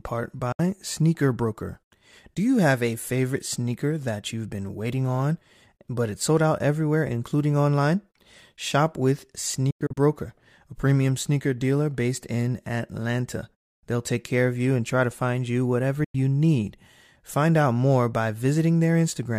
part by Sneaker Broker. Do you have a favorite sneaker that you've been waiting on, but it's sold out everywhere, including online? Shop with Sneaker Broker, a premium sneaker dealer based in Atlanta. They'll take care of you and try to find you whatever you need. Find out more by visiting their Instagram